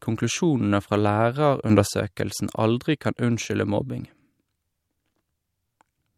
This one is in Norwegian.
konklusjonene fra lærerundersøkelsen aldri kan unnskylde mobbing.